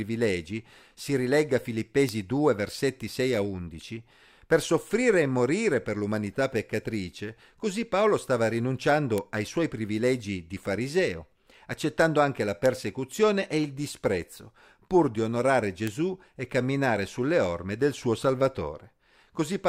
privilegi, si rilegga Filippesi 2 versetti 6 a 11, per soffrire e morire per l'umanità peccatrice, così Paolo stava rinunciando ai suoi privilegi di fariseo accettando anche la persecuzione e il disprezzo, pur di onorare Gesù e camminare sulle orme del suo Salvatore. Così